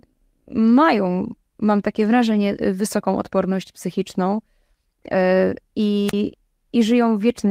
mają, mam takie wrażenie, y, wysoką odporność psychiczną e, i, i żyją w wiecznej